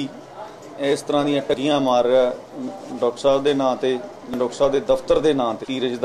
ਇਸ ਤਰ੍ਹਾਂ ਦੀਆਂ ਟੱਕੀਆਂ ਮਾਰ ਰਿਹਾ ਡਾਕਟਰ ਸਾਹਿਬ ਦੇ ਨਾਂ ਤੇ ਡਾਕਟਰ ਸਾਹਿਬ ਦੇ ਦਫ਼ਤਰ ਦੇ ਨਾਂ ਤੀਰਜ